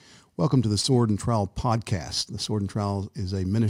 Welcome to the Sword and Trowel podcast. The Sword and Trowel is a ministry